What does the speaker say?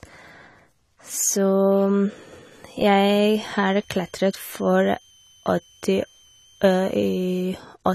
Så jeg har klatret for åtti i